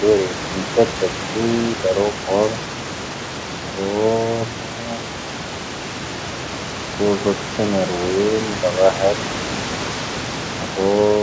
pooⵔⵉⵔⵉⵜ ⵏⵜⴻⵜⴻⵜⵉⵜ ⴷⴳⵀⴰⵔoⵇ ⴳⵀoⵔ. ⴳⵀoⵔ. ⴳⵀoⵣⵓⵜ ⴽⵉⵎⴻ ⵔⵓⵡⴻⵉⵏ ⴷⴳⵀⴰⴰⵍ. ⴳⵀoⵔ